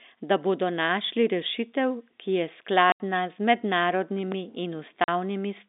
da bodo našli rešitev, ki je skladna z mednarodnimi in ustavnimi